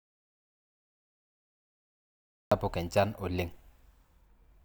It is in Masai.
keisapuk enchan oleng